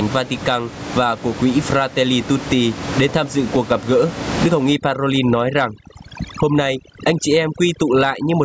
Vatican và của quỹ Fratelli Tutti đến tham dự cuộc gặp gỡ, Đức Hồng Y Parolin nói rằng Hôm nay, anh chị em quy tụ lại như một